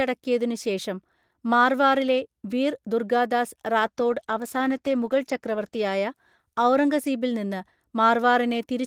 പിടിച്ചടക്കിയതിനുശേഷം മാർവാറിലെ വീർ ദുർഗാദാസ് റാത്തോഡ് അവസാനത്തെ മുഗൾ ചക്രവർത്തിയായ ഔറംഗസീബിൽ നിന്ന് മാർവാറിനെ